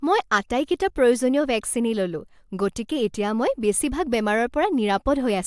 মই আটাইকেইটা প্ৰয়োজনীয় ভেকচিনেই ল'লো। গতিকে এতিয়া মই বেছিভাগ বেমাৰৰ পৰা নিৰাপদ হৈ